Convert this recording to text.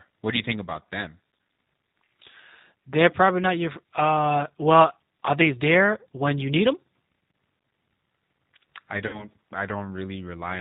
what do you think about them they're probably not your uh well are they there when you need them i don't i don't really rely